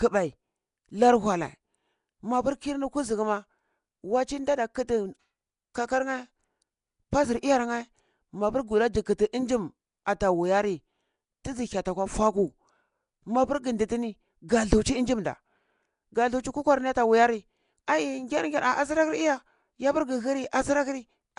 kiɓai lar walei mapur kiyirni kuzugu ma waci ndada kiti kakarnye, pazir iyarnye, mapu gu walei zi kiti unjum ata wuya ri hzi hyati kwa faku mpau gindi tini ga dutsi unjum da ga duchi kwakwani ta wuyari ai gyar gyar ah azira kiri iya yapir gi dhiri azira kiri